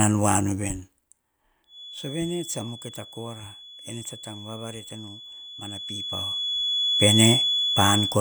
voa nu veni. Sove ne tsa kita kora, ene tsa vavaretenu mana na pipao pene pa an